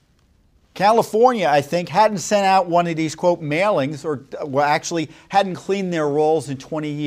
California, I think, hadn't sent out one of these, quote, mailings or well, actually hadn't cleaned their rolls in 20